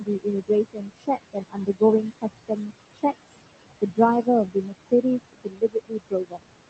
the immigration check and undergoing customs checks the driver of the Mercedes deliberately drove off